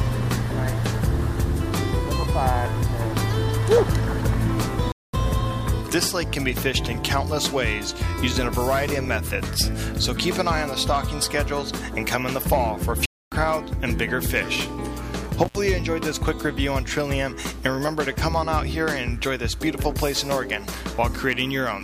Nice. five. This lake can be fished in countless ways using a variety of methods, so keep an eye on the stocking schedules and come in the fall for fewer crowds and bigger fish. Hopefully you enjoyed this quick review on Trillium and remember to come on out here and enjoy this beautiful place in Oregon while creating your own